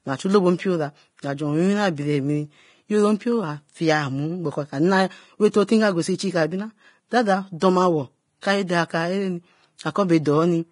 Yoro mpio ra fie muro beko ka na ra ko ka bina DaDa domawo, ndaka areni ako bey doani.